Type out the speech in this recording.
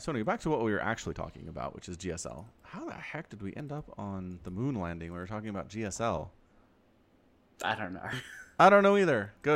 So, anyway, back to what we were actually talking about, which is GSL. How the heck did we end up on the moon landing? We were talking about GSL. I don't know. I don't know either.